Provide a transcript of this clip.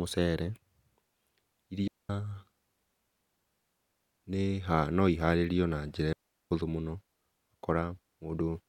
mũcere iria, nĩ, no ĩharĩrio na njĩra hũthũ mũno ũgakora mũndũ